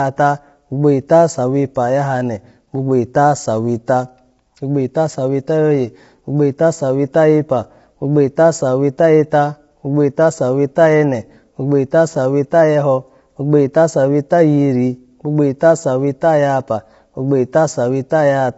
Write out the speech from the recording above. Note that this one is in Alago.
ayahata, gbogbo eta sawepa ayahane, gbogbo eta saweta, gbogbo eta saweta ayoye, gbogbo eta saweta ayepa, gbogbo eta saweta ayeta, gbogbo eta saweta ayene, gbogbo eta saweta ayeho, gbogbo eta saweta ayihiri, gbogbo eta saweta ayahapa, gbogbo eta saweta ayahata,